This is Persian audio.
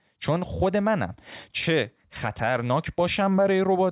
چون خود منم چه خطرناک باشم برای رباته